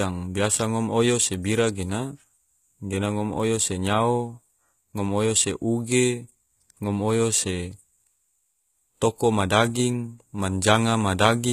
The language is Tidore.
yang biasa ngom oyo se bira gena, ge ngom oyo se nyao, ngom oyo se uge, toko ma daging, manjanga ma daging,